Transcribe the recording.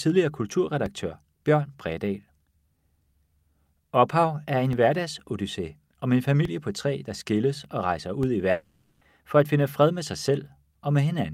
tidligere kulturredaktør Bjørn Bredal. Ophav er en hverdags-odyssé om en familie på tre, der skilles og rejser ud i verden for at finde fred med sig selv og med hinanden.